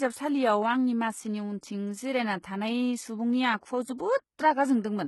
नायजाबसालियाव आंनि मासिनि उनथिं जिरायना थानाय सुबुंनि आखुआव जोबोद रागा जोंदोंमोन।